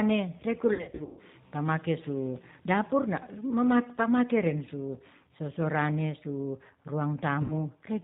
rekuletu tamake su dapur na' pakame rensu sosorane su ruang tamu